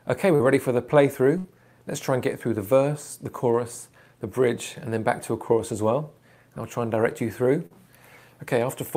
Okay, we're ready for the playthrough. Let's try and get through the verse, the chorus, the bridge, and then back to a chorus as well. I'll try and direct you through. Okay, after